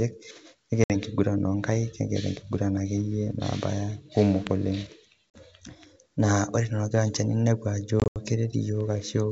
nikiata enenkiguran onkaik ekiata akeyie enkiguran nabaya kumok oleng naa ore na inepu ajo kepaaha